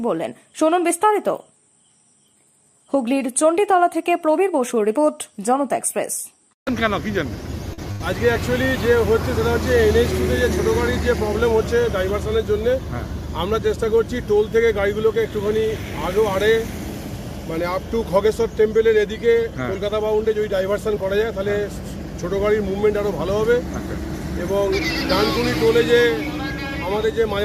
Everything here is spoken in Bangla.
বললেন শুনুন বিস্তারিত হুগলির চণ্ডীতলা থেকে প্রবীর বসুর রিপোর্ট জনতা এক্সপ্রেস কেন কি জানেন আজকে অ্যাকচুয়ালি যে হচ্ছে সেটা হচ্ছে এনএইচ টুতে যে ছোটো গাড়ির যে প্রবলেম হচ্ছে ডাইভারশনের জন্যে হ্যাঁ। আমরা চেষ্টা করছি টোল থেকে গাড়িগুলোকে একটুখানি আরও আড়ে মানে আপ টু খগেশ্বর টেম্পেলের এদিকে হ্যাঁ। কলকাতা বাউন্ডে যদি ডাইভারশন করা যায় তাহলে হ্যাঁ। ছোটো গাড়ির মুভমেন্ট আরও ভালো হবে আচ্ছা। এবং ডানকুনি টোলে যে আমাদের যে মাঝে